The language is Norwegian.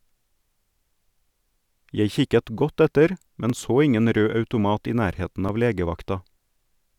Jeg kikket godt etter, men så ingen rød automat i nærheten av legevakta.